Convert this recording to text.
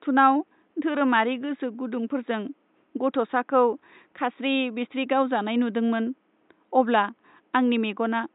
सावथुनाव धोरोमारि गोसोगुदुंफोरजों गथ'साखौ खास्रि बिस्रि गावजानाय नुदोंमोन अब्ला आंनि मेगना